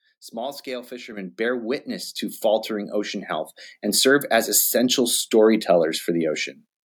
Small scale fishermen bear witness to faltering ocean health and serve as essential storytellers for the ocean.